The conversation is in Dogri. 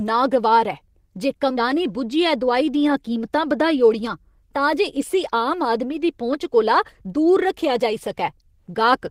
विकर्शनकारी ऐ जे कंपनी जानी बुज्झियै दोआई दियां कीमतां बधाई ओड़ियां तां जे इस्सी आम आदमी दी पहुंच कोला दूर रक्खेआ जाई सकै। गाह्क